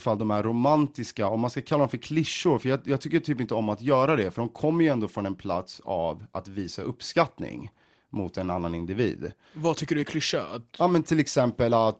ifall de här romantiska, om man ska kalla dem för klyschor, för jag, jag, tycker typ inte om att göra det, för de kommer ju ändå från en plats av att visa uppskattning mot en annan individ. Vad tycker du är klyscha? Ja men till exempel att